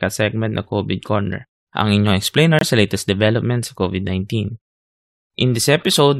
segment na COVID Corner, ang inyong explainer sa latest developments sa COVID-19. In this episode,